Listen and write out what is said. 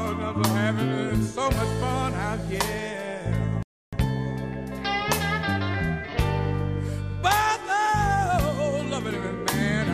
having so much fun out here.